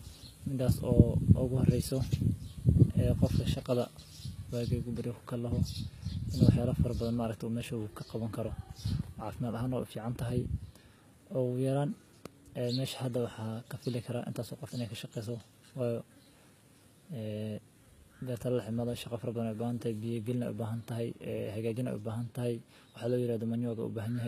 midaas oo ugu hor reyso. Qofka shaqada baagaga badana ku kalla aho inuu waxyaalo farbad maareyto maashu ka qaban karo. Caafimaad ahaan oo fiican tahay. Ugu yaraan meeshada waxaa ka filaya karaa intaasoo qof inee ka shaqeysaa. Waa ee beerta la xamaynayo shaqo farbadan ay baahan tahay. Iyo gelin ay u baahan tahay. Hegaajin ay u baahan tahay. Waxaad loo yiraahdo maaliyeega u baahan yahay